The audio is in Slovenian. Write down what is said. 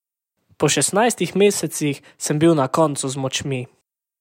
Po šestnajstih mesecih sem bil na koncu z močmi.